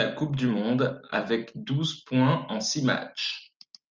la coupe du monde avec douze points en six machs.